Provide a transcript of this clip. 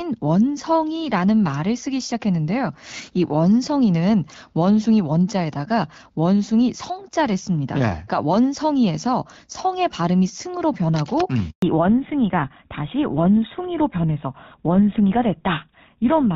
원성이라는 말을 쓰기 시작했는데요. 이 원성이는 원숭이 원자에다가 원숭이 성자를 씁니다. 네. 그러니까 원성이에서 성의 발음이 승으로 변하고 음. 이 원숭이가 다시 원숭이로 변해서 원숭이가 됐다. 이런